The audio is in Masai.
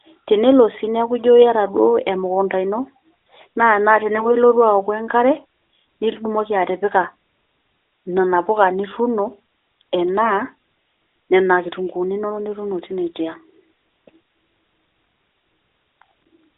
tenelo sii niaku iijo iyata duo emukuunda iino naa teene wueji ilotu aoku enkare nitumoki atipika nena puka nituuno, enaa nena kitunguuni inono nituuno teine tiang.